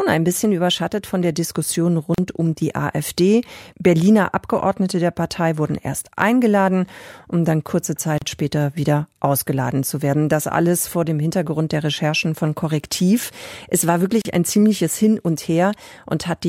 ein bisschen überschattet von der Diskussion rund um die AfD. Berliner Abgeordnete der Partei wurden erst eingeladen, um dann kurze Zeit später wieder ausgeladen zu werden. Das alles vor dem Hintergrund der Recherchen von Korrektiv lief. Es war wirklich ein ziemliches Hin und Her und hat die